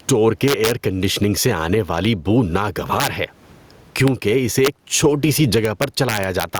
store کے air conditioning سے آنے والی بو ناگوار ہے کیونکہ اسے ایک چھوٹی سی جگہ پر چلایا جاتا